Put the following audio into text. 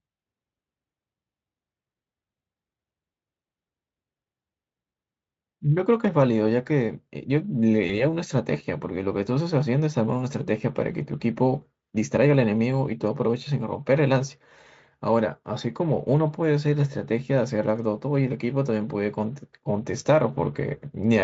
yo creo que es válido, ya que eh, yo le diría una estrategia, porque lo que tú estás haciendo es armar una estrategia para que tu equipo distraiga al enemigo y tú aproveches en romper el lance. Ahora, así como uno puede hacer la estrategia de hacer ragdoll todo y el equipo también puede cont- contestar, porque mira,